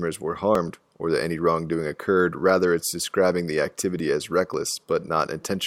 were harmed or that any wrongdoing occurred. Rather, it's describing the activity as reckless but not intentional.